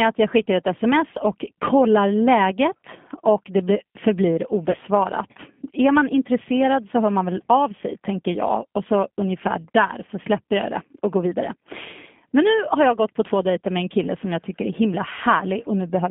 att jag skickar ett sms och kollar läget och det förblir obesvarat är man intresserad så hör man väl av sig, tänker jag. Och så ungefär där så släpper jag det och går vidare. Men nu har jag gått på två dejter med en kille som jag tycker är himla härlig och nu behöver